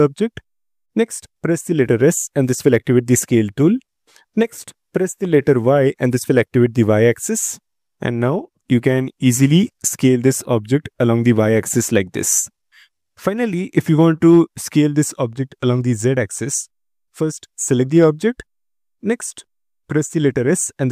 object, next press the letter S and this will activate the scale tool. Next press the letter Y and this will activate the y-axis. And now you can easily scale this object along the y-axis like this. Finally, if you want to scale this object along the z-axis, first select the object, next press the letter S and